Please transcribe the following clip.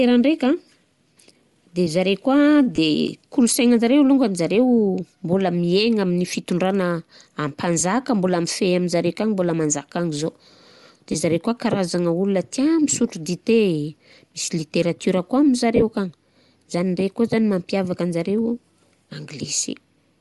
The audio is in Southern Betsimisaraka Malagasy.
ndraika, de zare koà de kolonsaignanzare longany zareo mbola miaigna amin'ny fitondrana ampanjaka, mbôla mifehy aminjare akagny, mbôla manjaka agny zô. De zare koà karazagna olona tià misotro dite, misy literatiora koà amizareo akagny, zany ndraiky koà zany mampiavaka anjareo Anglisy.